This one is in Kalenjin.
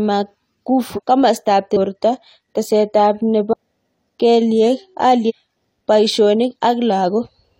Semakufu 20.Komastap porto, Tesetaptap. nepo klkweg, alyet, Poishek ak lagok